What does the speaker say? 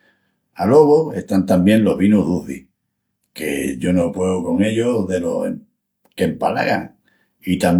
Alogu están tamién los vínus ducis, que yo no pueu con ellus delo em... qu'empalagan. I